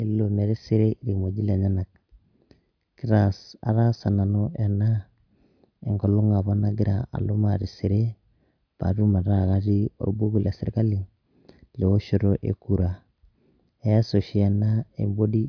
elo metisiri ilkimojik lenyenak , ataasa nanu ena enkolong' apa nagira alo maatisiri pee atum ataa katii olbuku le sirkali, leoshoto e. Kura ees oshi ena e body